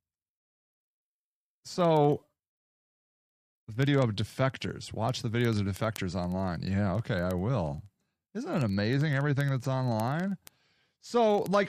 so video of defectors. Watch the videos of defectors online. Yeah, okay, I will. Isn't it amazing everything that's online? So, like,